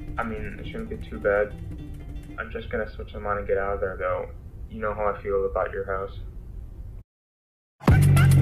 I mean, it shouldn't be too bad. I'm just gonna switch them on and get out of there, though. You know how I feel about your house.